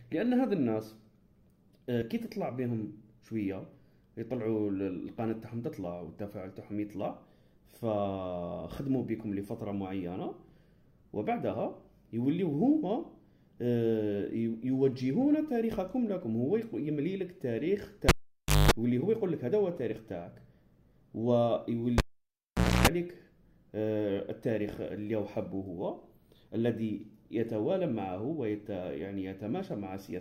لان هذا الناس آه، كي تطلع بهم شويه يطلعوا القناه تاعهم تطلع والتفاعل تاعهم يطلع فخدموا بكم لفتره معينه وبعدها يوليو هما آه، يوجهون تاريخكم لكم هو يملي لك التاريخ واللي هو يقول لك هذا هو التاريخ تاعك واللي عليك آه، التاريخ اللي حبه هو الذي يتوالم معه ويت يعني يتماشى مع